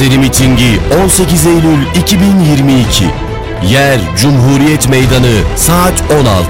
mitingi 18 Eylül 2022. Yer Cumhuriyet Meydanı saat 16.